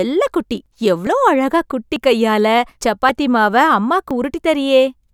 செல்லக்குட்டி... எவ்ளோ அழகா, குட்டி கையால, சப்பாத்தி மாவை அம்மாக்கு உருட்டி தர்றீயே...